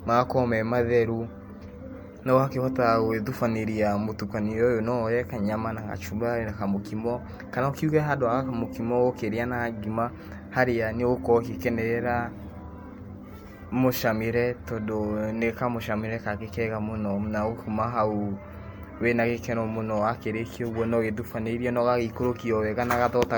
magakorwo me matheru, na ũgakĩhota gũgĩthubanĩria mũtukanio ũyũ, no ũrĩe kanyama na gacumbari na kamũkimo, kana ukiuge handũ ha kamũkimo ũgũkĩrĩa na ngima, harĩa nĩ ũgũkorwo ũgĩgĩkenerera mũcamĩre tondũ nĩ kamũcamĩre kangĩ kega mũno, na ũkuma hau wĩna gĩkeno mũno, wakĩrĩkia ũguo nĩ wĩthubanĩirie na ũgagĩikũrũkia owega na gathonda